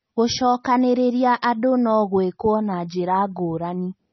Gũcokanĩrĩria andũ no gwĩkwo na njĩra ngũrani